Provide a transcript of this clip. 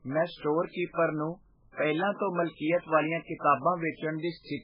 ਮੈਂ storekeeper ਨੂੰ ਪਹਿਲਾਂ ਤੋਂ ਮਲਕੀਅਤ ਵਾਲੀਆਂ ਕਿਤਾਬਾਂ ਵੇਚਣ ਦੀ ਸਥਿਤੀ